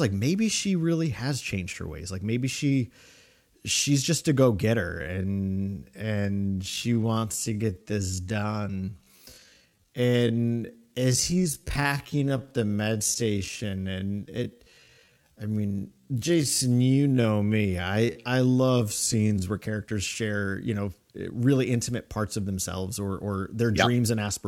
like, maybe she really has changed her ways. Like maybe she she's just a go getter and and she wants to get this done. And as he's packing up the med station and it I mean, Jason, you know me. I, I love scenes where characters share, you know, really intimate parts of themselves or or their yep. dreams and